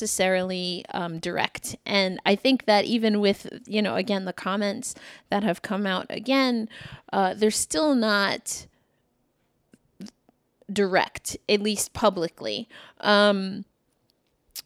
necessarily um, direct. And I think that even with you know again the comments that have come out again, uh, they're still not direct, at least publicly. Um,